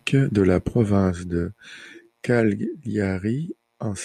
de la province de Cagliari en